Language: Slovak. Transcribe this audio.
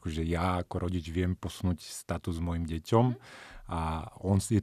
akože ja ako rodič viem posunúť status mojim deťom mhm. a on je